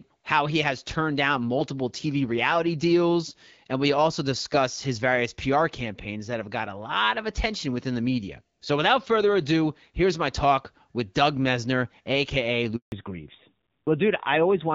how he has turned down multiple TV reality deals, and we also discuss his various PR campaigns that have got a lot of attention within the media. So without further ado, here's my talk with Doug Mesner, aka Lucien Greaves. Well, dude, I always wanted